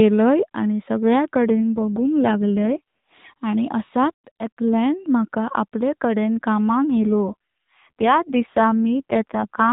गेलय आनि सगळ्या कडेण बगुंक लागलय आनि असात एकल्यान मका आपले कडेण कामक हेंलो। त्या दिसा मी तेच काम